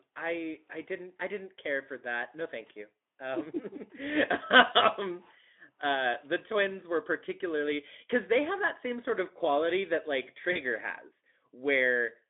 I I didn't I didn't care for that. No, thank you. Um, um uh, the twins were particularly because they have that same sort of quality that like Trager has, where